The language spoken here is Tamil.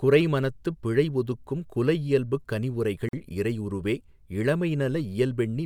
குறைமனத்துப் பிழைஒதுக்கும் குலஇயல்பு கனிவுரைகள் இறையுருவே! இளமைநல இயல்பெண்ணி